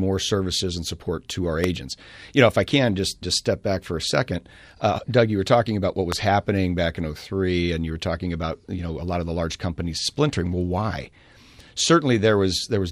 more services and support to our agents. You know, if I can just just step back for a second, uh, Doug, you were talking about what was happening back in 03, and you were talking about you know a lot of the large companies splintering. Well, why? Certainly, there was there was